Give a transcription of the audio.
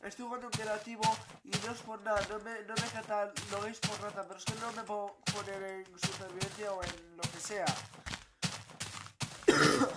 estoy jugando en creativo y no es por nada, no me, no me lo veis por rata, pero es que no me puedo poner en supervivencia o en lo que sea.